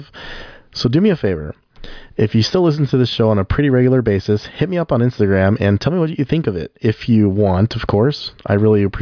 So do me a favor. If you still listen to this show on a pretty regular basis, hit me up on Instagram and tell me what you think of it. If you want, of course, I really